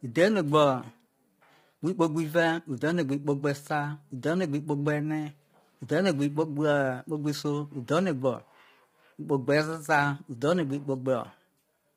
ive udhonegbo ikpegbo esa udhonegbo ikpegbo ene udhone gbo ikpegboiso udhonegbo ikpe gbo ezeza udhonen gbo ikpe